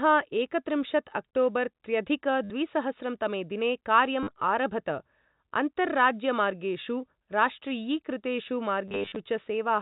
एकत्रिंशत् अक्टोबर् त्र्यधिक द्विसहस्रं तमे दिने कार्यम् आरभत, अन्तर्राज्यमार्गेषु, राष्ट्रियीकृतेषु मार्गेषु च सेवाः